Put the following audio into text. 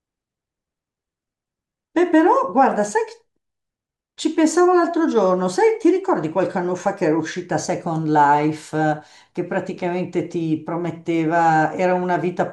Beh, però, guarda, sai che Ci pensavo l'altro giorno, sai, ti ricordi qualche anno fa che era uscita Second Life, eh, che praticamente ti prometteva, era una vita